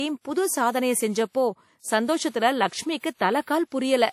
Team புது சாதனையை செஞ்சப்போ சந்தோஷத்துல லக்ஷ்மிக்கு தலைகால் புரியல.